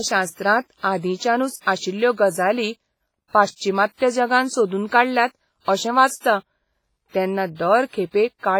शास्त्रांत आदिंच्यानूच आशिल्ल्यो गजाली पाश्चिमात्य जगान "सोदून काडल्यात" अशें वाचता, तेन्ना दर खेपे